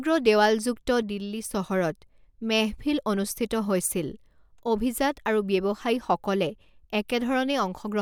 দেৱালযুক্ত দিল্লী চহৰত মেহফিল অনুষ্ঠিত হৈছিল, অভিজাত আৰু ব্যৱসায়ীসকলে একে ধৰণে অংশগ্ৰহণ